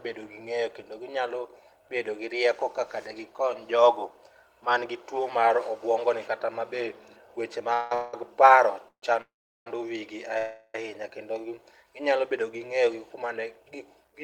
bedo gi ng'eyo keno ginyalo bedo gi rieko kaka de gikony jogo man gi tuo mar obuongo ni kata ma be weche mag paro chando wigi ahinya, kendo ginyalo bedo gi ngeyo gi kuma ne